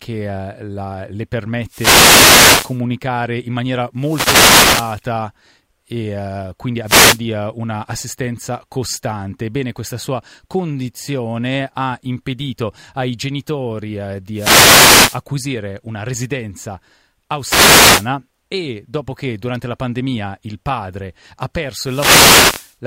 che eh, la, le permette di eh, comunicare in maniera molto limitata e uh, quindi ha bisogno di uh, una costante. Ebbene, questa sua condizione ha impedito ai genitori uh, di poter acquisire una residenza australiana e dopo che durante la pandemia il padre ha perso il lavoro, la